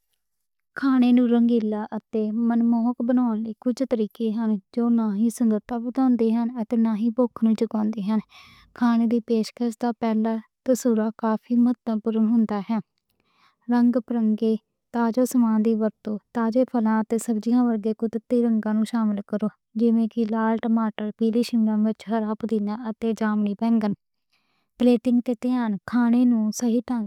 کھانے نوں رنگیلا تے من موہک بنانے لئی کجھ طریقے ہن۔ کھانے دی پیشکش دا پہلا تاثر کافی متناسب ہونا ہے۔ رنگ برنگے تازہ پھلاں تے سبزیاں شامل کرو۔ جے میں کہ لال ٹماٹر، پیلی شملہ مرچ، ہرا پودینہ تے جامنی بینگن۔ لے کے کھانے نوں صحیح طریقے